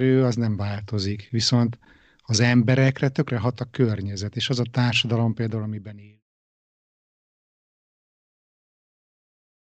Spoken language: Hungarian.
erő az nem változik, viszont az emberekre tökre hat a környezet, és az a társadalom például, amiben élünk, vagy akár csak a család, családunk, az meg egy